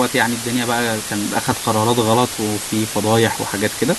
يعني الدنيا بقى كان اخد قرارات غلط وفي فضايح وحاجات كده